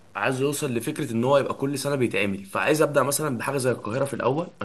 عايز يوصل لفكره ان هو يبقى كل سنه بيتعمل فعايز ابدا مثلا بحاجه زي القاهره في الاول